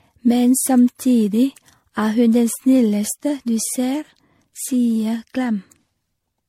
Men samtidig er hun den snilleste du ser, sier Klem.